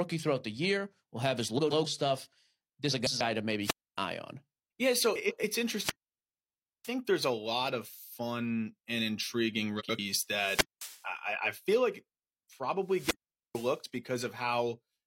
rookie throughout the year. We'll have his logo stuff. This is a guy to maybe eye on. Yeah, so it's interesting think there's a lot of fun and intriguing rookies I, I feel like probably because of how